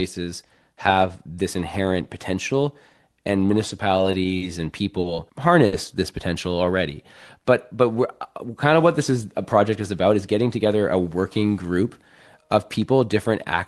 spaces have this inherent potential and municipalities and people harness this potential already. But but we're, kind of what this is a project is about is getting together a working group of people, different